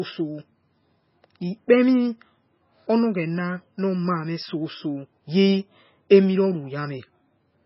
soso li ole mi loru yame